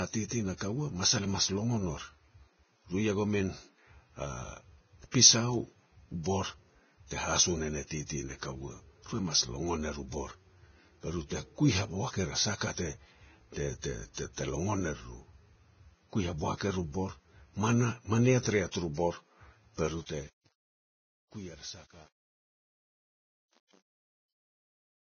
titi na kaua, masal e mas longon or. Ru ia gomin pisau u bor te haso ne ne titi ne kaua, ru mas longon er u bor, be ru te kui haboak er a sah a ka te-te-te-te-te longon e ruru, kui haboak er u bor, maniat ria turu bor, be ru te kui er a sah a ka te tuan ni